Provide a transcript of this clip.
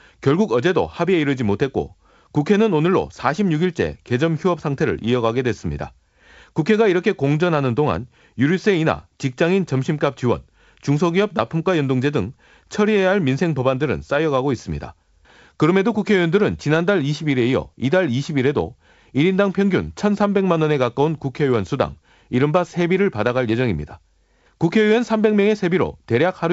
결국 어제도 합의에 이르지 못했고 국회는 오늘로 46일째 개점 휴업 상태를 이어가게 됐습니다. 국회가 이렇게 공전하는 동안 유류세 인하, 직장인 점심값 지원, 중소기업 납품가 연동제 등 처리해야 할 민생 법안들은 쌓여가고 있습니다. 그럼에도 국회의원들은 지난달 20일에 이어 이달 20일에도 1인당 평균 1,300만 원에 가까운 국회의원 수당, 이른바 세비를 받아갈 예정입니다. 국회의원 300명의 세비로 대략